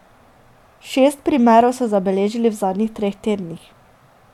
Šest primerov so zabeležili v zadnjih treh tednih.